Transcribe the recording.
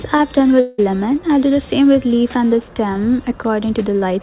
I've done with lemon, I'll do the same with leaf and the stem according to the light